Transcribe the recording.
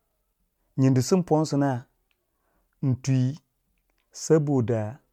nyindi sim pon sona in twi saboda